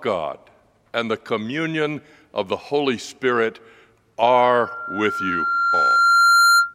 God, and the communion of the Holy Spirit are with you all.